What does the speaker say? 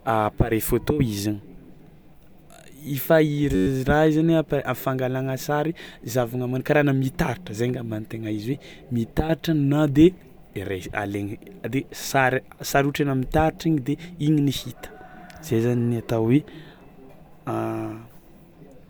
appareil photo i zany i fa raha io zany appa- fangalana sary izahana raha kara anao mitaratra zay ngamba nhy tegna izy hoe mitaratra na avy de raisin- alegny sary ohatra anao mitaratra igny de igny ny hita, zay zany ny atao hoe